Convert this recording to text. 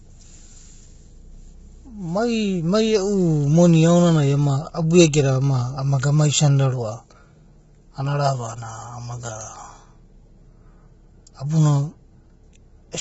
Mai mai e'u moni aonanai ema abu egeda ama amaga isanda ro'a a'ana arava a'ana amaga abuna